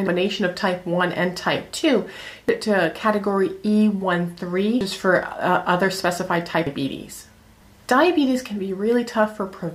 combination of type 1 and type 2, you it to category E13, is for uh, other specified type diabetes diabetes can be really tough for